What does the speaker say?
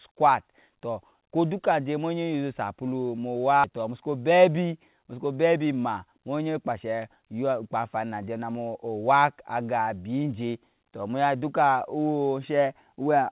osguad tɔɔ kɔɔ dukan jɛ mu ɛya using osapulu muwak musuku bɛby ma mungyi kapshɛ kap amfani najɛ namu wak aga eburunjɛ tɔɔ muya duka owɔɔ ɛshɛ? Owɛi